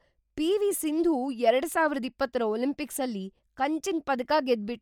P V. Sindhu ಎರಡು ಸಾವಿರದ ಇಪ್ಪತ್ತರ ಒಲಿಂಪಿಕ್ಸಲ್ಲಿ ಕಂಚಿನ್ ಪದಕ ಗೆದ್ಬಿಟ್ರು.